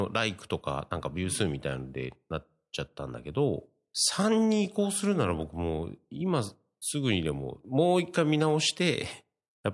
ライクとか、なんかビュー数みたいなのでなっちゃったんだけど、3に移行するなら僕も今すぐにでも、もう一回見直して、や